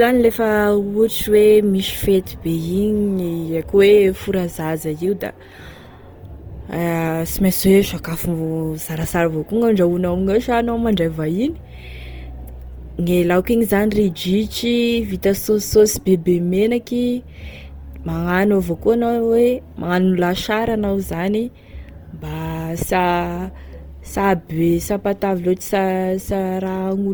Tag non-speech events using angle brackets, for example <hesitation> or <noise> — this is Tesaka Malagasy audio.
zany lefa ohatry hoe fety bé igny, akoa hoe fora zaza io da <hesitation> sy mainsy hoe sakafo sarasara avao koa gn'handrahoinao amin'igneo, sa anao mandray vahiny, e laoky igny zany ridritry, vita saosy saosy be be menaky, magnano avao koa anao hoe, magnano lasary anao zany mba sy ha- sy hahabe, sy hampatavy loatry sy ha- sy hara an'olo